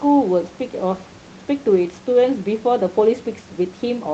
school would speak of speak to its student before the police speaks with him or